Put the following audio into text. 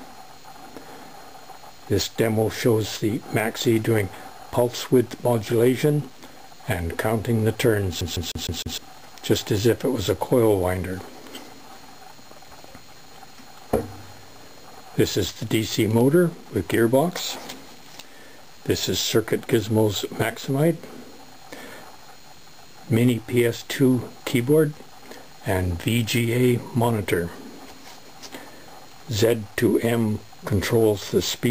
This demo shows the Maxi doing pulse width modulation and counting the turns, just as if it was a coil winder. This is the DC motor with gearbox. This is Circuit Gizmo's Maximite mini PS2 keyboard and VGA monitor. Z2M controls the speed